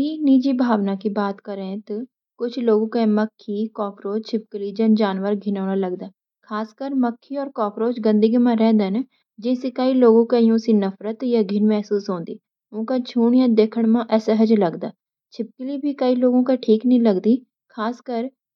निजी भावना का बात करें, तो कूंछ लोगां का मक्खी, कॉकरोच और छिपकली जैन्ं जानवर घिनौने लागदा। खासकर मक्खी और कॉकरोच गंदगी मा रहदन, जि से कई लोगां का इनसे नफरत या घिन महसूस होंदी। उन्का छूण या देखणा भी असहज लगणा। छिपकली भी कई लोगां का ठीक ना लागदी, खासकर